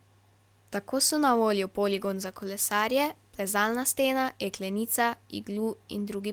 Tako so na voljo poligon za kolesarje, plezalna stena, jeklenica, iglu in drugi